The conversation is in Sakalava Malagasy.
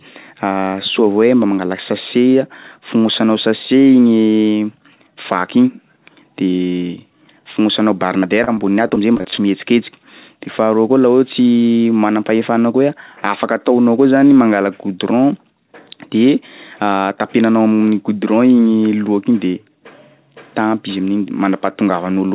soa avao iha mba mangalaky sachet iha, fognosanao sachet igny vaky igny de fognosanao barnadaira amboniny ato am'zay mba tsy mihetsiketsiky de faharoa koa laha ohatsy manam-pahefana koa iha afaka ataonao koa zany mangalaky goudron de tapenanao am'goudron igny loaky igny de tampy izy amin'igny mandrapatongavan'olo